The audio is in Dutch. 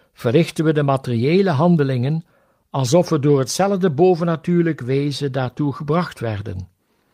verrichten we de materiële handelingen alsof we door hetzelfde bovennatuurlijk wezen daartoe gebracht werden,